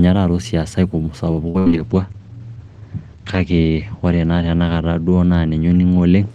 taata osiasai oilepwa kake ore naa tenakata duo naa ninye oning'o oleng',